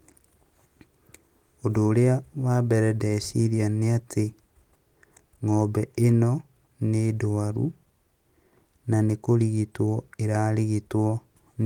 ũndũ ũrĩa wa mbere ndeciria nĩatĩ ng'ombe ĩno nĩ ndwaru na nĩ kũrigitwo ĩrarigitwo